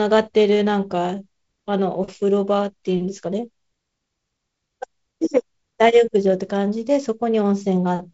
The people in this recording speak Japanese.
ながってるなんか、あの、お風呂場っていうんですかね。大浴場って感じで、そこに温泉があった